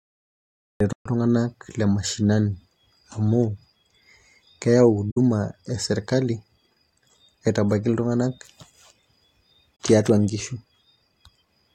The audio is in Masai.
netareto iltung'anak le mashinani amu keeu huduma esirkali, aitabaki iltung'anak tiatua nkishu.